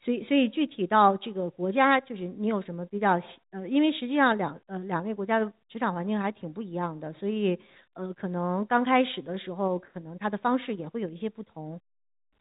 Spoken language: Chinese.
所以所以具体到这个国家，就是你有什么比较喜呃，因为实际上两呃两类国家的职场环境还挺不一样的，所以呃，可能刚开始的时候，可能它的方式也会有一些不同。